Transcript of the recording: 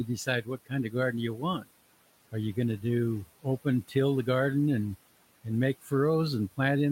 decide what kind of garden you want. Are you going to do open till the garden and and make furrows and plant in